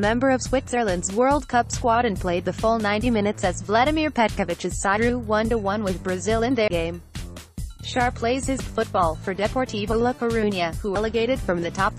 member of Switzerland's World Cup squad and played the full 90 minutes as Vladimir Petkovic's side drew 1-1 with Brazil in their game. Schar plays his football for Deportivo La Coruña, who were relegated from the top